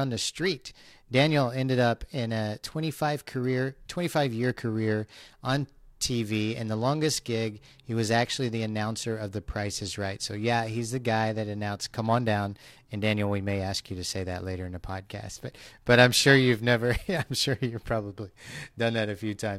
on the street, Daniel ended up in a 25 career, 25 year career on TV, and the longest gig, he was actually the announcer of The Price is Right. So, yeah, he's the guy that announced Come On Down. And Daniel, we may ask you to say that later in the podcast, but but I'm sure you've never, I'm sure you've probably done that a few times.